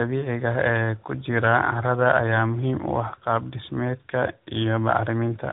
dabiiciga ah ee ku jira carrada ayaa muhiim u ah qaab dhismeedka iyo bacriminta.